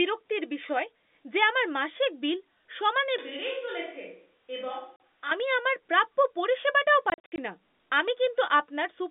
বিরক্তির বিষয় যে আমার মাসিক বিল সমানে বেড়েই চলেছে এবং আমি আমার প্রাপ্য পরিষেবাটাও পাচ্ছি না। আমি কিন্তু আপনার